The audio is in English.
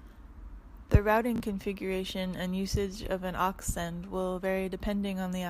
The routing configuration and usage of an aux-send will vary depending on the